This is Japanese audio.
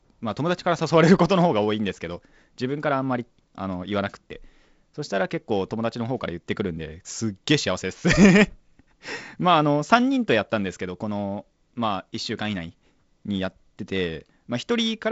まあ、友達から誘われることの方が多いんですけど自分からあんまりあの言わなくてそしたら結構友達の方から言ってくるんですっげえ幸せです まああの3人とやったんですけどこのまあ1週間以内にやってて、まあ、1人か